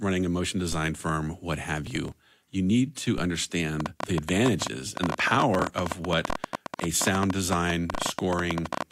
running a motion design firm, what have you, you need to understand the advantages and the power of what a sound design scoring